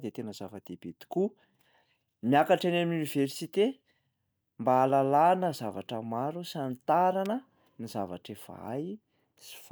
de tena zava-dehibe tokoa miakatra eny amin'ny oniversite mba hahalalana zavatra maro sy hanitarana ny zavatra efa hay sy